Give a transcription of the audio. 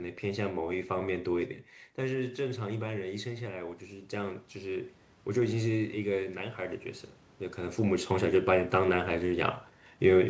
能偏向某一方面多一点，但是正常一般人一生下来，我就是这样，就是我就已经是一个男孩儿的角色了，那可能父母从小就把你当男孩子养，因为